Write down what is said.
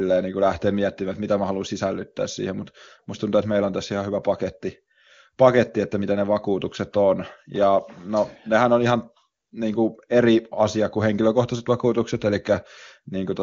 silleen niin kuin lähtee miettimään, että mitä mä haluan sisällyttää siihen, mutta musta tuntuu, että meillä on tässä ihan hyvä paketti, paketti, että mitä ne vakuutukset on. Ja no, nehän on ihan niin kuin eri asia kuin henkilökohtaiset vakuutukset, eli niin kuin